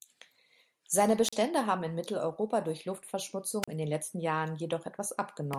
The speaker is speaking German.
Seine Bestände haben in Mitteleuropa durch Luftverschmutzung in den letzten Jahren jedoch etwas abgenommen.